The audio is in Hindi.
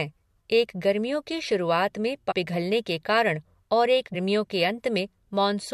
एक गर्मियों की शुरुआत में पिघलने के कारण और एक गर्मियों के अंत में मानसून